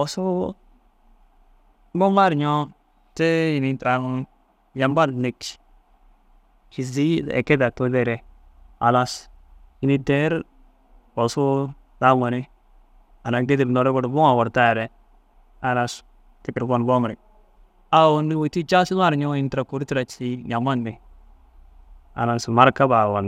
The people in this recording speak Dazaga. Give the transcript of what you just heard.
bosuu buŋarñoo tee ini tira unnu «jambat» indik êzii eke daa tuyindiere halas ini tere bosuu taŋore halas gêdir noore gûr buuŋa gor taiere halas te ke ru gonum boo ŋirig. A ogon ôwoti casiŋar ñoo ini tira kuri tira cii «jambat» yindig halas markaba